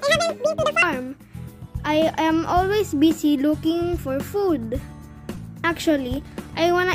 I haven't been to the farm. I am always busy looking for food. Actually, I wanna